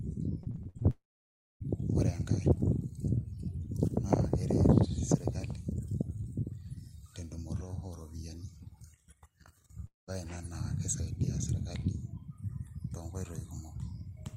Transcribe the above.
ore enkae naa keret sii sirkali tentumoto ooropiyiani embaye ina naa kisaidia sirkali toonkoitoi kuumok.